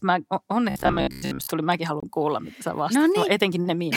mä, onneksi tämmöinen kysymys tuli. Mäkin haluan kuulla, mitä sä vastaat. No niin etenkin ne miinukset.